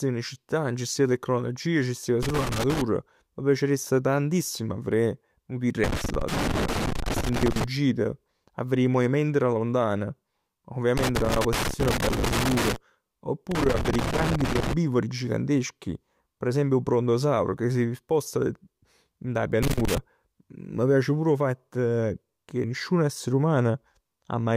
stevn città, nun c' stev tecnologia. C' stev sul 'a natura. M' piacess tantissimo a verè un T- rex dal vivo. A sentì 'e ruggit, a verè 'e muviment da lontan. Ovviament 'a 'na posizione bella sicura. Oppure 'a verè i branchi di erbivori gigantechi, per esempio 'o Brontosauro che si sposta dint 'a pianura. M' piace pur 'o fatt che nisciun essere umano ha maje